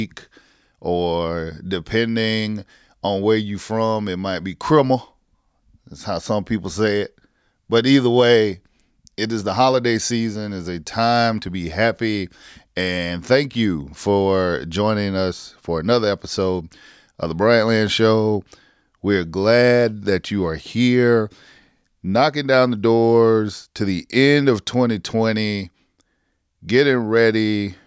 or depending on where you from, it might be Krimmel. That's how some people say it. But either way, it is the holiday season, is a time to be happy. And thank you for joining us for another episode of the Bryant Land Show. We're glad that you are here knocking down the doors to the end of 2020, getting ready